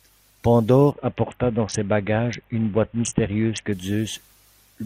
Pandore apporta dans ses bagages une boîte mystérieuse que Zeus